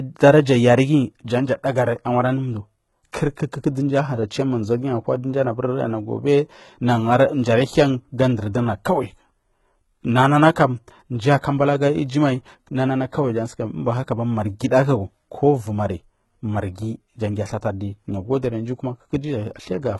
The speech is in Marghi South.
yari daraja adimai yari gu jan awara saura ku ayukuda yarigu manzuku magu amhi du ijfu ara hia ga jau un kura nanakam mji akabala aga ifu mai umbahaba marghi da ku ku lvumari marghi jan gnu athati adi yi a godiri anu iju diya